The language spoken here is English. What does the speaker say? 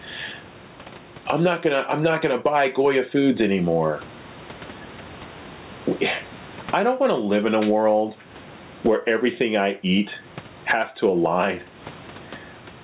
I'm not going to I'm not going to buy Goya Foods anymore. I don't want to live in a world where everything I eat has to align